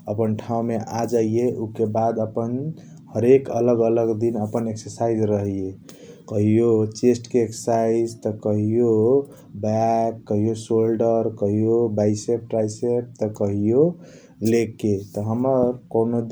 अपन ठाऊ मे आजाइया उके बाद आपन हरेक आगल आगल दिन अपन एक्सर्साइज़ रहैया । कहियों चेस्ट के एक्सर्साइज़ त कहियों बैक कहियों शोल्डर त कहियों बईसेप तराइसेप त कहियों लेग के त हाम्रा कॉनो ।